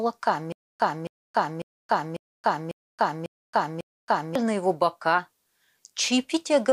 молока зеркальные его бока. Чаепитие